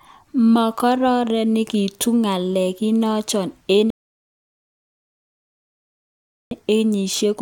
Mokoronekitun nga'lek kinoche'nge onyigisit